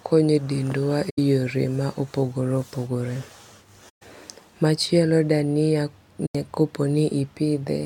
okonyo e dendwa yore ma opogore opogore. Machielo dania koponi ipithe